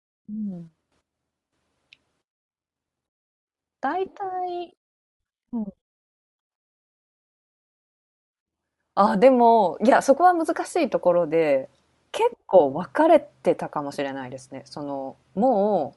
うん。大体、あ、でも、いや、そこは難しいところで、結構分かれてたかもしれないですね。その、も